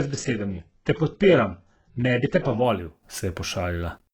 je z besedami: "Te podpiram, ne bi te pa volil," se je pošalila.